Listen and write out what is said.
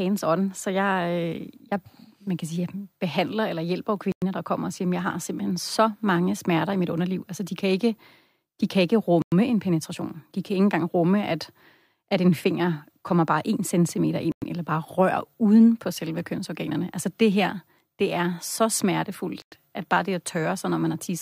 hands-on, så jeg, øh, jeg man kan sige, behandler eller hjælper kvinder, der kommer og siger, at jeg har simpelthen så mange smerter i mit underliv. Altså, de kan ikke, de kan ikke rumme en penetration. De kan ikke engang rumme, at, at en finger kommer bare en centimeter ind, eller bare rører uden på selve kønsorganerne. Altså, det her, det er så smertefuldt, at bare det at tørre sig, når man har tisset,